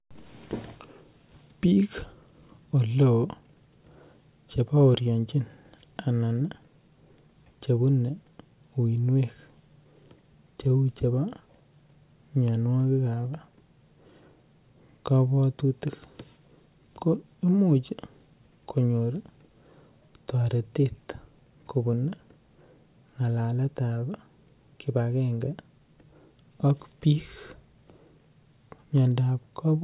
biik oleoo chebooryonchin anaan chebune uinweek cheeu chebo myonwogiik ab kabwotutik, ko imuch konyoor toretet kobuun alaan netaa kibagenge ak bii, myondo ab